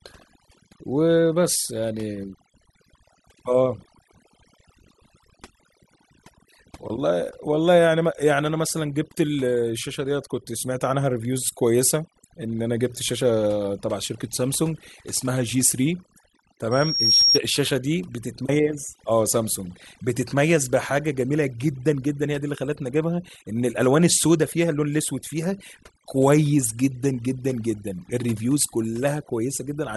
وبس يعني اه والله والله يعني يعني انا مثلا جبت الشاشه ديت كنت سمعت عنها ريفيوز كويسه ان انا جبت شاشه تبع شركه سامسونج اسمها جي 3 تمام الش- الشاشه دي بتتميز اه سامسونج بتتميز بحاجه جميله جدا جدا هي دي اللي خلتنا نجيبها ان الالوان السوداء فيها اللون الاسود فيها كويس جدا جدا جدا الريفيوز كلها كويسه جدا على